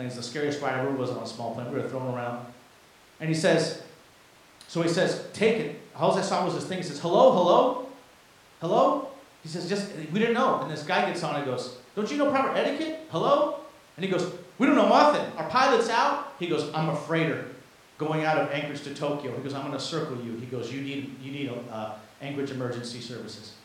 The scariest ride ever was on a small plane. We were thrown around. And he says, so he says, take it. All I saw was this thing. He says, hello, hello, hello. He says, just, we didn't know. And this guy gets on and goes, don't you know proper etiquette? Hello? And he goes, we don't know nothing. Our pilot's out. He goes, I'm a freighter going out of Anchorage to Tokyo. He goes, I'm going to circle you. He goes, you need, you need a, uh, Anchorage Emergency Services.